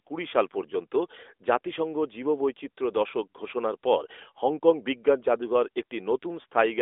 কুড়ি সাল পর্যন্ত "জাতিসংঘ জীববৈচিত্র্য দশক" ঘোষণার পর হংকং বিজ্ঞান জাদুঘর একটি নতুন স্থায়ী